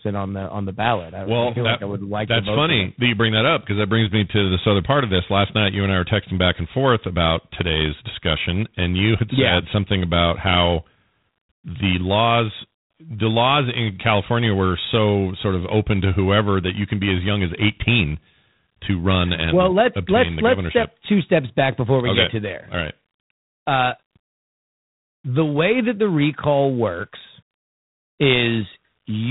on the on the ballot. I, well, I feel that, like I would like. That's funny that you bring that up because that brings me to this other part of this. Last night, you and I were texting back and forth about today's discussion, and you had said yeah. something about how the laws the laws in California were so sort of open to whoever that you can be as young as 18 to run and well let's let's let's step two steps back before we okay. get to there all right uh the way that the recall works is you